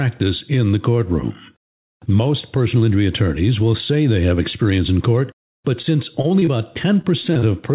practice in the courtroom. Most personal injury attorneys will say they have experience in court, but since only about 10% of